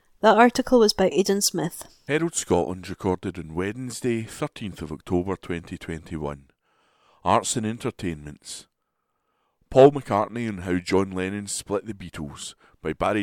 That article was by Aidan Smith. Herald Scotland recorded on Wednesday, 13th of October 2021 arts and entertainments. Paul McCartney and How John Lennon Split the Beatles by Barry